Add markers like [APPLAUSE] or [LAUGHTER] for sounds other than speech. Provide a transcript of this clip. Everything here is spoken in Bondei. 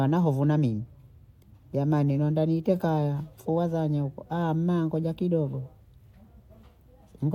wana hao vuna mimi, jamani nonda niite kaya fua zanye huko [HESITATION] mma ngoja kidogo,